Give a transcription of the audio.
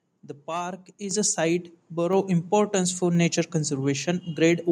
The park is a Site of Borough Importance for Nature Conservation, Grade